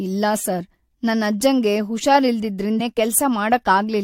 ಇಲ್ಲ ಸರ್, ನನ್ ಅಜ್ಜಂಗೆ ಹುಷಾರಿಲ್ದಿದ್ರಿಂದ ನೆನ್ನೆ ಕೆಲ್ಸ ಮಾಡಕ್ಕಾಗ್ಲಿಲ್ಲ.